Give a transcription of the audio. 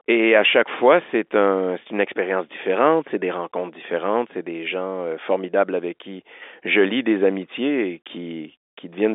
Et à chaque fois, c'est un, une expérience différente, c'est des rencontres différentes, c'est des gens euh, formidables avec qui je lis des amitiés et qui, qui deviennent